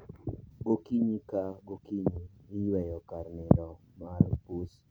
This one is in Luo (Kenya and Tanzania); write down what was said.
Gokinyi ka gokinyi, iyweyo kar nindo mar pus